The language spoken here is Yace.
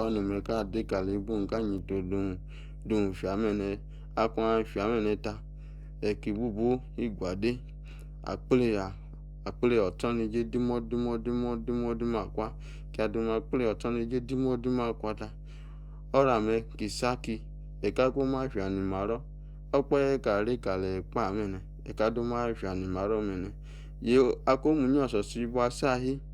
yonomume. Ka yeta odom fia mbene, akun afia mbene ta, e̱yi ki bubu igwade akbleha o̱cho̱neje dimo̱demo̱demo̱ akwa. Akia dom agbleha ochoneje dimo demo akwatɛ o̱ro̱ ame ki si aki. Eka gom afia ni maro be̱ne̱. Aki omu inyi o̱so̱so̱ ibua si ahi.